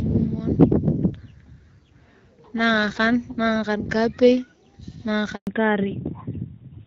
ang’omwon. na angakan. na ngakan kapei. na ngakan kaarei.